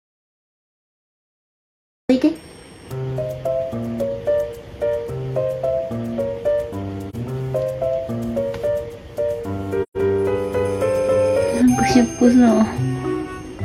いでなんかしっこすな。